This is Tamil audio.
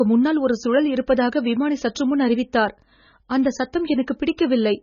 முன்னால் ஒரு சுழல் இருப்பதாக விமானி சற்றுமுன் அறிவித்தார். அந்த சத்தம் எனக்குப் பிடிக்கவில்லை.